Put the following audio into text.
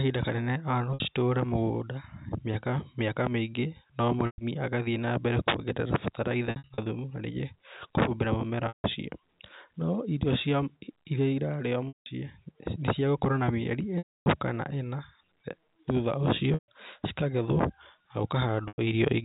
kahinda kanene ona no citũre mũgũnda mĩaka mĩaka mĩingĩ no mũrĩmi agathiĩ na mbere kuongerera bataraitha na thumu na ningĩ kũhumbĩra mũmera ũcio. No irio irarĩo mũciĩ niciagũkũra na mĩeri kana ĩna thutha ũcio cikagethwo na gũkahandwo irio